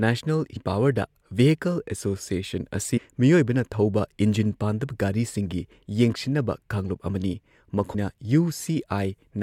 international ꯄꯥꯋꯔꯗ vehicle association ꯑꯁꯤ ꯃꯤꯑꯣꯢꯕꯅ ꯊꯧꯕ ꯏꯟꯖꯤꯟ ꯄꯥꯟꯗꯕ ꯒꯥꯔꯤꯁꯤꯡꯒꯤ ꯌꯦꯡꯁꯤꯟꯅꯕ ꯀꯥꯡꯂꯨꯞ ꯑꯃꯅꯤ , ꯃꯈꯣꯢꯅ ꯌꯨ꯬ ꯁꯤ꯬ ꯑꯥꯢ꯬